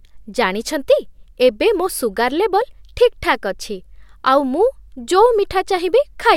ଜାଣିଛନ୍ତି, ଏବେ ମୋ' ସୁଗର ଲେବଲ୍ ଠିକ୍‌ଠାକ୍ ଅଛି ଆଉ ମୁଁ ଯୋଉ ମିଠା ଚାହିଁବି